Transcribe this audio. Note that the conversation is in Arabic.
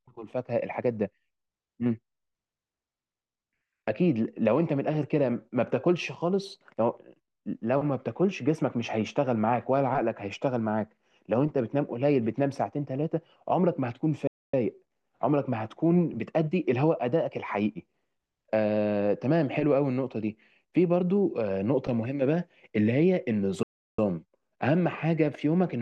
تاكل فاكهة الحاجات ده مم. أكيد لو أنت من الآخر كده ما بتاكلش خالص لو لو ما بتاكلش جسمك مش هيشتغل معاك ولا عقلك هيشتغل معاك لو أنت بتنام قليل بتنام ساعتين ثلاثة عمرك ما هتكون فايق عمرك ما هتكون بتأدي اللي هو أدائك الحقيقي آه، تمام حلو قوي النقطة دي في برضو آه، نقطة مهمة بقى اللي هي النظام أهم حاجة في يومك إن